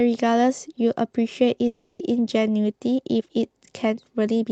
regardless you'd appreciate its ingenuity if it can really be